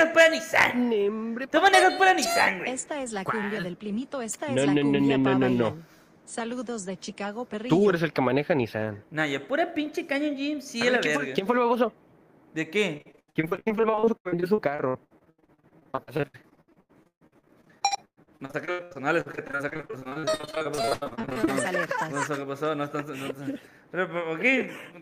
para Nissan. Tú manejas por Nissan, güey. Esta es la cumbia del primito, esta es la cumbia, No, no, no, no, no, no. Saludos de Chicago, perrito. Tú eres el que maneja Nissan. Naya, pura pinche Canyon Jim, sí, el la ¿quién Fue, ¿Quién fue el baboso? ¿De qué? ¿Quién fue, ¿Quién fue el baboso que vendió su carro? Para casarse. No saque los personales, ojete, no saque los personales. ¿Qué pasó? ¿Qué pasó? Ah, pero las alertas. ¿Qué pasó, ¿qué pasó? No están... No, Pero, aquí,